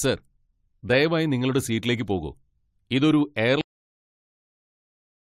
Sir, ദയവായി നിങ്ങളുടെ സീറ്റിലേക്ക്പോകൂ. ഇതൊരു